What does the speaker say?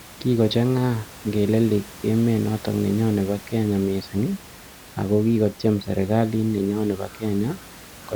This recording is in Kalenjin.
Kikocheng'a ngelelik emet notok nenyo nebo Kenya missing, ako kikotiem serikalit nenyo nebo Kenya